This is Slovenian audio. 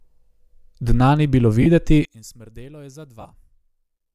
Dna ni bilo videti in smrdelo je za dva.